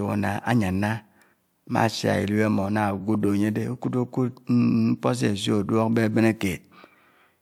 áná áyáná, má siák. idib ámo itáhá águòdtò ányé dè, ukuto’kud mkpó sé ásiò áduók bébèné kèd,